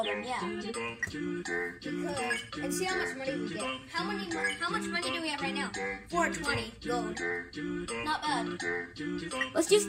of them, yeah. Because, and see how much money we get. How many how much money do we have right now? 420 gold. Not bad. Let's just